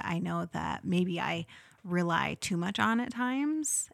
i know that maybe i rely too much on at times